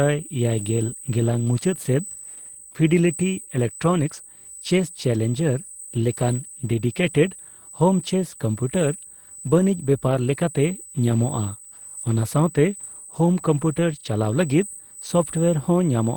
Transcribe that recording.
ᱮᱭᱟᱭᱜᱮᱞ ᱜᱮᱞᱟᱝ ᱢᱩᱪᱟᱹᱫ ᱥᱮᱫ, ᱯᱷᱤᱰᱮᱞᱤᱴᱤ ᱤᱞᱮᱠᱴᱨᱚᱱᱤᱠᱥ ᱪᱮᱹᱥ ᱪᱮᱞᱮᱧᱡᱟᱨ ᱞᱮᱠᱟᱱ ᱰᱮᱰᱤᱠᱮᱴᱮᱰ ᱦᱳᱢ ᱪᱮᱹᱥ ᱠᱚᱢᱯᱤᱭᱩᱴᱟᱨ ᱵᱟᱹᱱᱤᱡᱽ ᱵᱮᱯᱟᱨ ᱞᱮᱠᱟᱛᱮ ᱧᱟᱢᱚᱜᱼᱟ, ᱚᱱᱟ ᱥᱟᱣᱛᱮ ᱦᱳᱢ ᱠᱚᱢᱯᱤᱭᱩᱴᱟᱨ ᱪᱟᱞᱟᱣ ᱞᱟᱹᱜᱤᱫ ᱥᱚᱯᱷᱴᱳᱣᱟᱨ ᱦᱚᱸ ᱧᱟᱢᱚᱜᱼᱟ